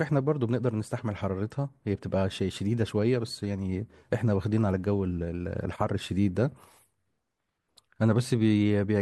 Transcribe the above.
احنا برضو بنقدر نستحمل حرارتها هي بتبقى شيء شديدة شوية بس يعني احنا واخدين على الجو ال- ال- الحر الشديد ده انا بس بي-